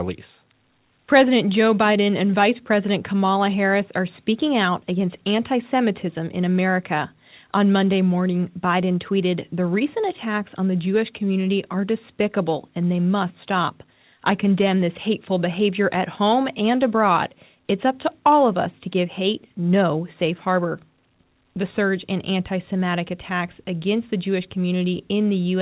release. President Joe Biden and Vice President Kamala Harris are speaking out against anti Semitism in America. On Monday morning, Biden tweeted The recent attacks on the Jewish community are despicable and they must stop. I condemn this hateful behavior at home and abroad. It's up to all of us to give hate no safe harbor. The surge in anti Semitic attacks against the Jewish community in the U.S.